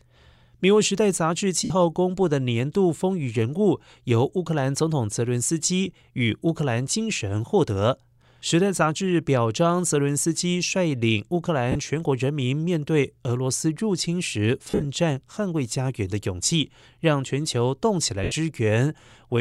《美国时代》杂志七号公布的年度风雨人物，由乌克兰总统泽伦斯基与乌克兰精神获得。时代杂志表彰泽伦斯基率领乌克兰全国人民面对俄罗斯入侵时奋战捍卫家园的勇气，让全球动起来支援，为